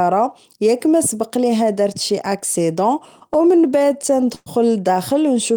ياك ما سبق ليها دارت شي اكسيدون و من بعد نتدخل الداخل كنشوف